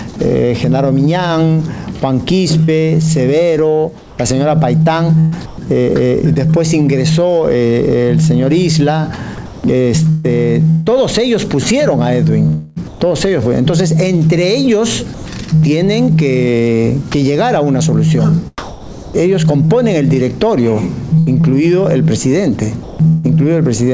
eh, Genaro Miñán, Juan Quispe, Severo, la señora Paitán. después ingresó el señor Isla. Este, todos ellos pusieron a Edwin. Todos ellos. Entonces, entre ellos tienen que llegar a una solución ellos componen el directorio, incluido el presidente, incluido el presidente.